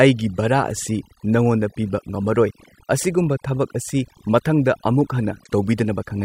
ꯑꯩꯒꯤ ꯚꯔꯥ ꯑꯁꯤ ꯅꯉꯣꯟꯗ ꯄꯤꯕ ꯉꯝꯃꯔꯣꯏ ꯑꯁꯤꯒꯨꯝꯕ ꯊꯕꯛ ꯑꯁꯤ ꯃꯊꯪꯗ ꯑꯃꯨꯛ ꯍꯟꯅ ꯇꯧꯕꯤꯗꯅꯕ